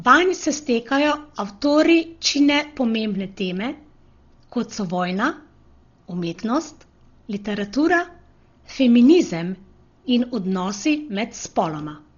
Vanj se stekajo avtoričine pomembne teme, kot so vojna, umetnost, literatura, feminizem in odnosi med spoloma.